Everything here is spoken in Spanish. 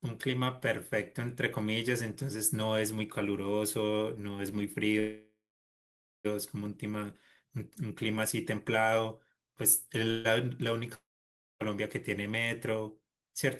Un clima perfecto, entre comillas, entonces no es muy caluroso, no es muy frío, es como un clima, un, un clima así templado. Pues es la, la única Colombia que tiene metro, ¿cierto?